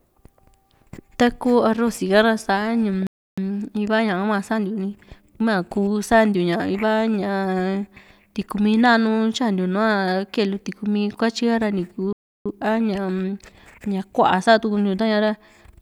taku arroci ha ra sa´ra mm va ñaha hua santiu ni ma kuu santiu ña vaa ña tikumi nanu tyantiu nua keelu tikumi kuetyi ha ra ni ku a ña kuá satuntiu ta´ña ra